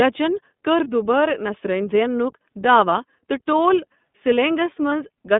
ڈچن کٔر دُبارٕ نصرٲنۍ زینُک داواہ تہٕ ٹول سلینگس منٛز